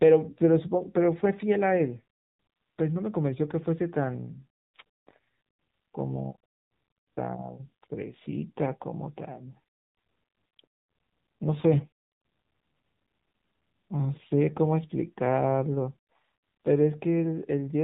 Pero, pero supongo, pero fue fiel a él. Pues no me convenció que fuese tan, como tan fresita, como tan, no sé, no sé cómo explicarlo. Pero es que el, el Jesse